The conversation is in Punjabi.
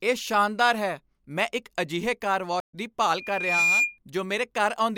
ਇਹ ਸ਼ਾਨਦਾਰ ਹੈ! ਮੈਂ ਇੱਕ ਅਜਿਹੇ ਕਾਰ ਵਾਸ਼ ਦੀ ਭਾਲ ਕਰ ਰਿਹਾ ਹਾਂ ਜੋ ਮੇਰੇ ਘਰ ਆਉਂਦੀ